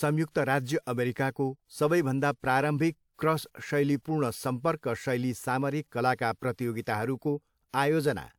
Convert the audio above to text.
संयुक्त राज्य अमेरिकाको सबैभन्दा प्रारम्भिक क्रस शैली पूर्ण सम्पर्क शैली सामरिक कलाका प्रतियोगिताहरूको आयोजना